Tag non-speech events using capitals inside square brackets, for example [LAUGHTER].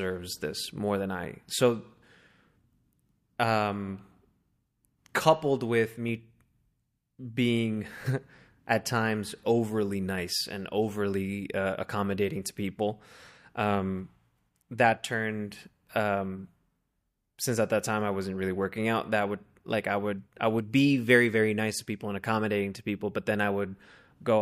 deserves this more than I. So, um, coupled with me being [LAUGHS] at times overly nice and overly uh, accommodating to people, um, that turned um, since at that time I wasn't really working out, that would like I would I would be very very nice to people and accommodating to people, but then I would go